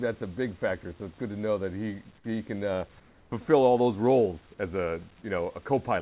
that's a big factor. So it's good to know that he he can uh, fulfill all those roles as a you know a co-pilot